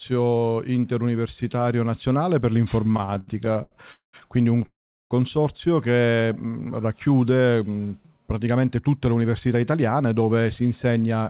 Consorzio Interuniversitario Nazionale per l'Informatica, quindi un consorzio che mm, racchiude mm, praticamente tutte le università italiane dove si insegna